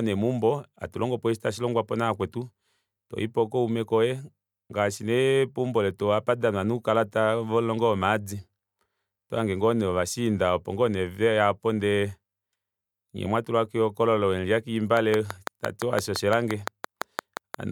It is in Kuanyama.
nee meumbo handi longopo osho tashi longwapo navakwetu toiyi pookaume koye ngaashi nee peumbo letu ohapadanwa oukalata vomulongo womaadi otohange ngoo nee ovashiinda oopo ngoo neeveya opo ndee nyee mwatulako ehokololo ove wemulya koimbale tati washoshelange